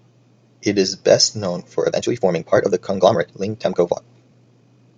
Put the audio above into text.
It is best known for eventually forming part of the conglomerate Ling-Temco-Vought.